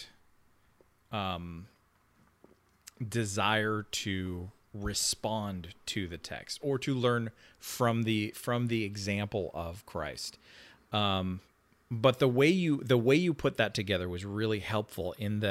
um, desire to respond to the text or to learn from the from the example of Christ. Um, but the way you the way you put that together was really helpful in